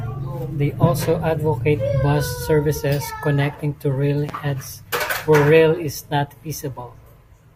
They also advocate bus services connecting to railheads where rail is not feasible.